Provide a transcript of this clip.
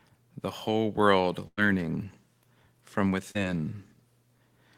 The whole world learning from within.